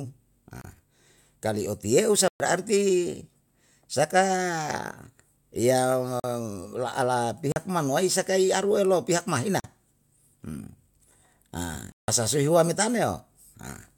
kalu otiyeu sa berarti saka yaum laala pihak manuwai sakai aruwelo pihak mahina, pasasui huwame taneo